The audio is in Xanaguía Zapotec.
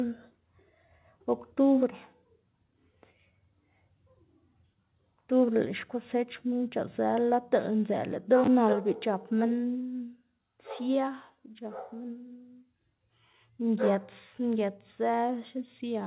octubre octubre lëꞌ skosech minn xc̲h̲aꞌzëla lad diꞌt ndzëꞌ lëꞌ diꞌl nal beꞌ c̲h̲ap minn sia, beꞌ c̲h̲ap minn ngëts ngëtszë xisia